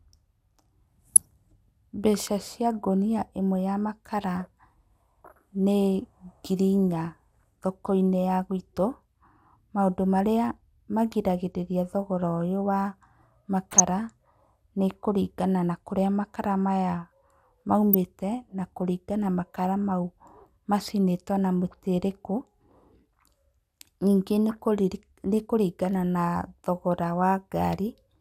Mbeca cia ngũnia ĩmwe ya makara, nĩ ngiri inya thoko-inĩ ya gwĩtũ. Maũndũ marĩa magiragĩrĩria thogora ũyũ wa makara nĩ kũringana na kũrĩa makara maya maumĩte, na kũringana kana makara maya macinĩtwo na mĩtĩ ĩrĩkũ. Ningĩ nĩ kũringana na thogora wa ngari